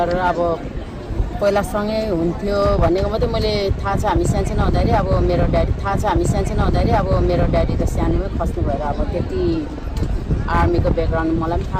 गरेर अब पहिला सँगै हुन्थ्यो भनेको मात्रै मैले थाहा छ हामी सानसानो हुँदाखेरि अब मेरो ड्याडी त सानोमै खस्नु भएर अब त्यति आर्मीको ब्याकग्राउन्ड मलाई पनि थाहा